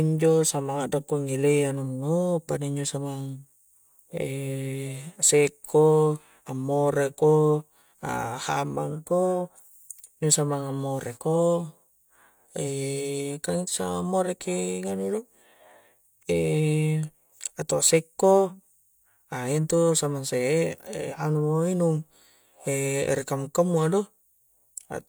Injo sammang akrakko ngilei anunnu pada injo samang sekko, ammore ko a hambang ko iyanjo samang ammore ko kang samang ammoreki nganu do atau sekko iyantu samang se' anu mo inung ere kammu-kammu a do